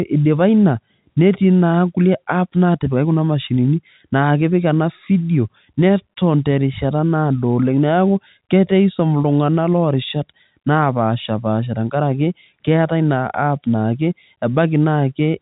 idipa ina netii naa kulie app natipikaki kuna mashinini naa kepik ena video, neton terishata naado oleng. Neeku keeta eisum iltunganak lorishat napashapasha tenkaraki keetae naa app naake ebaiki naa